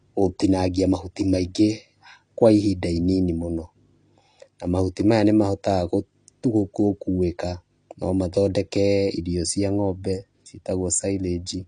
gũtinangia mahuti maingĩ kwa ihinda inini mũno, na mahuti maya nĩ mahotaga gũkuĩka no mathondeke irio cia ng'ombe, ciĩtagwo syringe